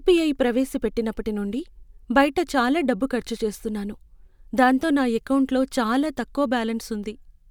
UPI ప్రవేశపెట్టినప్పటి నుండి, బయట చాలా డబ్బు ఖర్చు చేస్తున్నాను, దాంతో నా ఎకౌంటులో చాలా తక్కువ బ్యాలెన్స్ ఉంది.